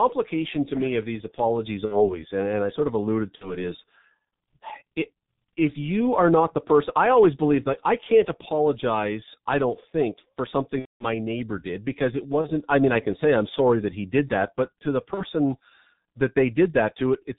complication to me of these apologies always, and, and I sort of alluded it, is it, if you are not the person, I always believe that I can't apologize. I don't think for something my neighbor did because it wasn't. I mean, I can say I'm sorry that he did that, but to the person that they did that to, it it's